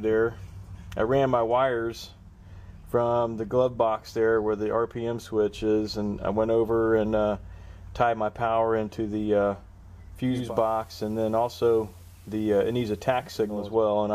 there. I ran my wires from the glove box there where the RPM switch is and I went over and uh, tied my power into the uh, fuse box and then also the uh, it needs a tach signal as well and